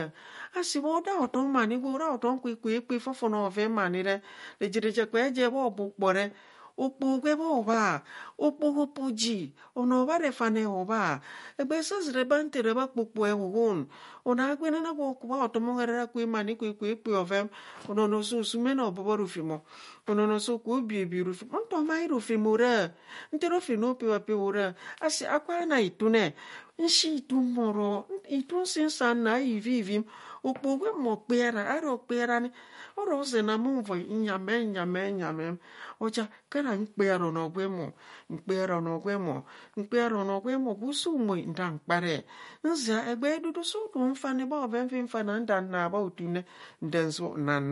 ase bho doo atom ma ni kwe kpaa fofone bhoven ma ni re reje reje ekubho ejer bho bukpo re okpoho gwe bho hoo bhaa okpoho pooji, onoo bha refane hoo bhs, egbee saa zii re baa nta raa bha kpaa okpoho ehuhum onoo agwen nana gwo ku bha otom oharara kwem kwe bho ekpaa bhoven onoo noo soo suum mene hobo kha rofem o, onoo noo soo ku bho obiạbiạạ rofem oto mai rofe ora nta rofem ropee a pee hora asi ekubhe naa itune nshii ituun mbhoror lituu siim san naa ivivii mi okpohu gwe mo kpiara ara akpiara ni, oro zee na mu voi nyi amem nyi amem nyi amem aja nkara kpaara anoo gwem mkpaara onoo gwem o, mkpaara onoo gwemo gwusu moe ndaa kparee nzia egbee edudu suu duu fane bha oven faam fa na da naa bha tuum ne